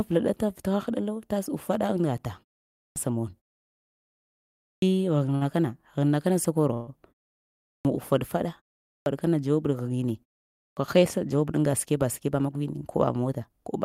vlaɗata vita hahɗalo tas ufada aŋga tan sa mono, le ghin ghin nakana sakoro drmak ufaɗ ufaɗa mba-mbaɗ kana dzwab ts ghine buha həisa dzwab ts anga səɓkeba səba makwəni koɓa mota kaba